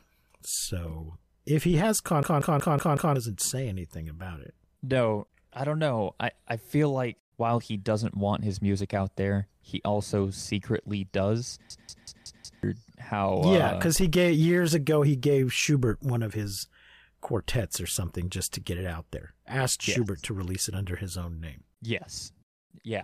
So if he has caught doesn't say anything about it. No, I don't know. I, I feel like while he doesn't want his music out there, he also secretly does. weird how yeah, because uh, he gave years ago he gave Schubert one of his quartets or something just to get it out there. Asked yes. Schubert to release it under his own name. Yes, yeah,